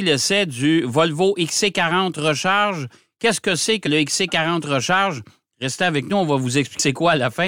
l'essai du Volvo XC40 Recharge. Qu'est-ce que c'est que le XC40 Recharge? Restez avec nous, on va vous expliquer c'est quoi à la fin.